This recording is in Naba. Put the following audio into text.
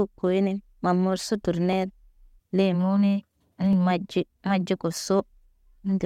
kuɲu nen, mam mor suternel lemuni aɲe maɟe, maɟe got so. Min kə